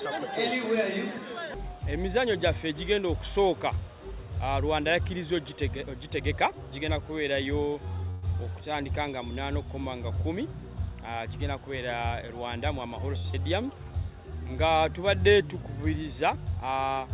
emizanyo gyaffe egigenda okusooka ah, rwanda yakkiriza ogitegeka gigenda kubeerayo okutandika nga 8 okkoma nga 10 Ah, kigenda kubeera e rwanda mu amahoro stadium nga tubadde tukubiriza ah,